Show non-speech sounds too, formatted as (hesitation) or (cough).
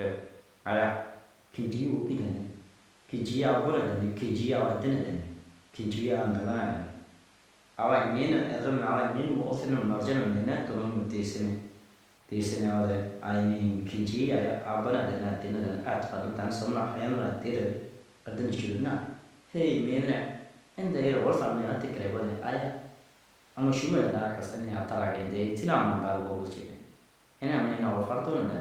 aya kîncii wôki danni. Kîncii au bu na danni, kîncii au addi na danni, kîncii au aŋkalle na danni. Au añii na errim ni au añii num eršen numa larje neerei tunuŋire tigisi ni, tiisinoore ai ini in kîncii aya au bu na danni addi na danni. Ai tufarimmi tani sob na haya nuruu addiire ru erdir na cûro naa. « hêyi mii niree inda êre owor farniŋ ina tikira gonee » aya amma šûmo na daa (hesitation) ini atalaa geentii tîna ammaa inda ru woo buru tikire. Ini ai mire ini owor fartuu na danni